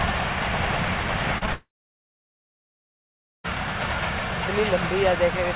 इतनी लंबी है देखेंगे